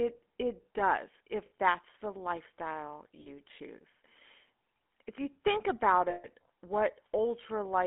it, it does if that's the lifestyle you choose. If you think about it, what ultra light,